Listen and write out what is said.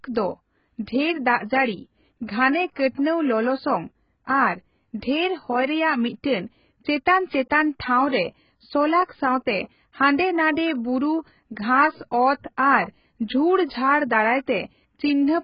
ᱫᱚ ᱰᱷᱮᱨ ᱫᱟᱜᱡᱟᱹᱲᱤ, ᱜᱷᱟᱱᱮᱼᱠᱟᱹᱴᱱᱟᱹᱣ ᱞᱚᱞᱚᱥᱚᱝ ᱟᱨ ᱰᱷᱮᱨ ᱦᱚᱭ ᱨᱮᱭᱟᱜ ᱢᱤᱫᱴᱮᱱ ᱪᱮᱛᱟᱱᱼᱪᱮᱛᱟᱱᱴᱷᱟᱣ ᱨᱮ ᱥᱚᱞᱟᱠᱚ ᱥᱟᱣᱛᱮ ᱦᱟᱸᱰᱮ ᱱᱟᱰᱮ ᱵᱩᱨᱩ ᱜᱷᱟᱸᱥᱼᱚᱛ ᱟᱨ ᱡᱷᱩᱲ ᱡᱷᱟᱲ ᱫᱟᱨᱟᱭᱛᱮ ᱪᱤᱱᱦᱟᱹᱯ